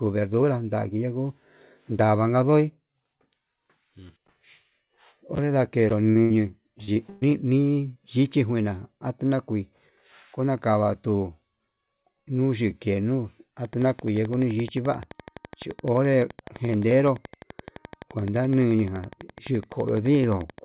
kun vendora naka yenguo ndavan kandoi onre ndakenro ñunuu, yikomi michi kuina atuna kui nakuna tavatu uyii kenuu akonakui uni xhichi va'a chi ore jendero, kuanta nuña chikodinró kudii.